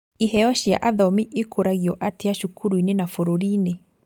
Iheo cia athomi ikũragio atĩa cukuruinĩ na bũrũriinĩ